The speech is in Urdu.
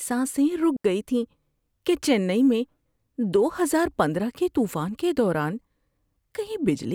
سانسیں رک گئی تھیں کہ چنئی میں دو ہزار پندرہ کے طوفان کے دوران کہیں بجلی